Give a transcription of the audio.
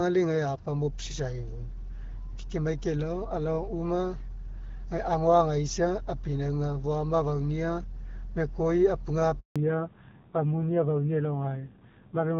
aga lai gae apa mops isai fou ke kemai kelao alao uma gae ago agaisa apinauga foama afaunia mekoi apuga apia famuni afaunia elao gae mafe